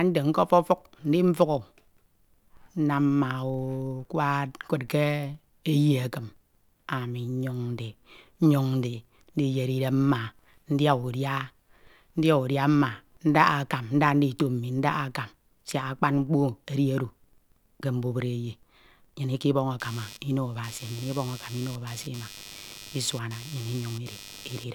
nte nkefufuk ndifọk o, mmam mma o kwad nkud ke eyi ekim, ami nyoñ ndi nyoñ ndiyed idem mma ndia udia, ndia udia mma ndaka akam, nda ndito mmi ndakha akam, siak akpan mkpo edi oro ke mbubideyi nnyun ikebọñ akam ino Abasi, nnyin ibọñ akam ino Abasi ima, iduana nnyin inyoñ idi ididuk